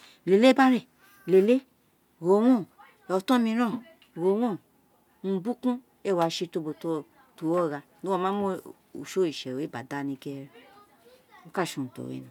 lele gba fe o, lele, gho owun o oton ren o gho wun o, urun bukun ee wa si to ubo ti uwo gha, di wo ma mu oritse we gba dani gere eren owun re se urun ti o winoron